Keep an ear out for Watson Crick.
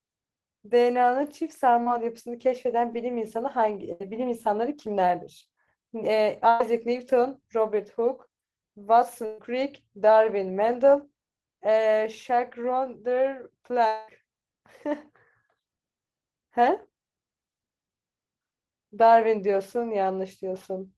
DNA'nın çift sarmal yapısını keşfeden bilim insanı hangi e, bilim insanları kimlerdir? E, Isaac Newton, Robert Hooke, Watson Crick, Darwin Mendel, e, Jacques Ronder Planck. He? Darwin diyorsun, yanlış diyorsun.